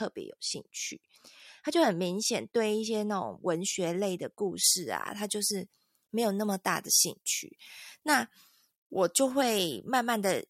别有兴趣。他就很明显对一些那种文学类的故事啊，他就是没有那么大的兴趣。那我就会慢慢的